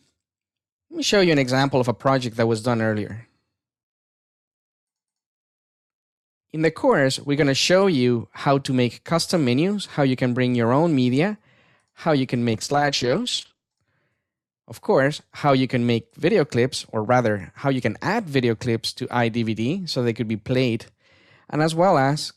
Let me show you an example of a project that was done earlier. In the course, we're going to show you how to make custom menus, how you can bring your own media, how you can make slideshows, of course, how you can make video clips, or rather, how you can add video clips to iDVD so they could be played, and as well as